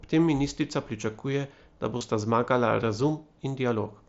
tem ministrica pričakuje, da bosta zmagala razum in dialog.